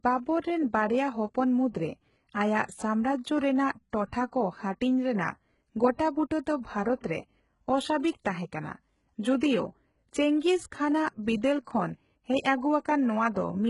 ᱵᱟᱵᱚᱨ ᱨᱮᱱ ᱵᱟᱨᱭᱟ ᱦᱚᱯᱚᱱ ᱢᱩᱫᱨᱮ ᱟᱭᱟᱜ ᱥᱟᱢᱨᱟᱡᱽ ᱨᱮᱱᱟᱜ ᱴᱚᱴᱷᱟᱠᱚ ᱦᱟᱹᱴᱤᱧ ᱨᱮᱱᱟᱜ ᱜᱚᱴᱟᱵᱩᱴᱟᱹ ᱫᱚ ᱵᱷᱟᱨᱚᱛ ᱨᱮ ᱚᱼᱥᱟᱹᱵᱤᱠ ᱛᱟᱸᱦᱮ ᱠᱟᱱᱟ, ᱡᱩᱫᱤᱳ ᱪᱮᱝᱜᱤᱥ ᱠᱷᱟᱱ ᱟᱜ ᱵᱤᱫᱟᱹᱞ ᱠᱷᱚᱱ ᱦᱮᱡ ᱟᱹᱜᱩ ᱟᱠᱟᱱ ᱱᱚᱣᱟ ᱫᱚ